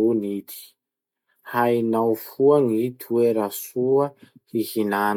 ity: Hainao foa gny toera soa hihinana.